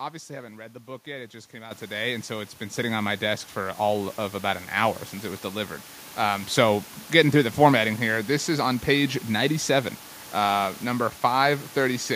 obviously haven't read the book yet. It just came out today. And so it's been sitting on my desk for all of about an hour since it was delivered. Um, so getting through the formatting here, this is on page 97, uh, number 536.